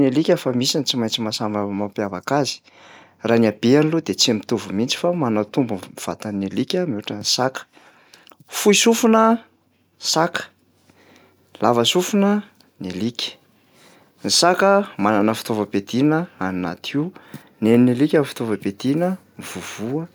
ny alika fa misy ny tsy maintsy mahasama- mampiavaka azy. Raha ny habeny loha de tsy mitovy mihitsy fa manatombo ny v- vatan'ny alika mihoatra ny saka. Fohy sofina saka, lava sofina ny alika; saka manana fitaovam-piadiana any anaty hoho, ny an'ny alika ny fitaovam-piadiana ny vovòa